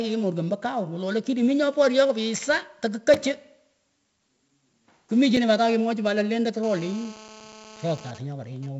chin morkati mbo kawn mbolo wolo lakini minyoh poryoh kapilisha tekikachi kmichinah pat takemwochi pat lendah kirol lenyinih rot kasih nyoh kariny nyo